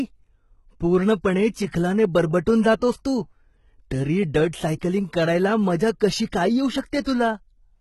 पूर्णपणे चिखलाने बरबटून जातोस तू, तरी डर्ट सायकलिंग करायला मजा कशी काय येऊ शकते तुला?